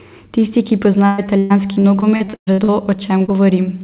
Tisti, ki poznajo italijanski nogomet, vedo, o čem govorim.